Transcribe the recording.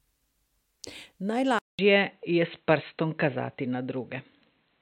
Najlažje je s prstom kazati na druge!